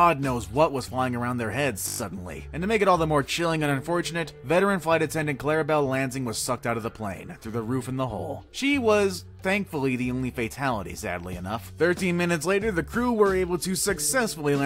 God knows what was flying around their heads suddenly. And to make it all the more chilling and unfortunate, veteran flight attendant Clarabelle Lansing was sucked out of the plane, through the roof in the hole. She was thankfully the only fatality, sadly enough. 13 minutes later, the crew were able to successfully land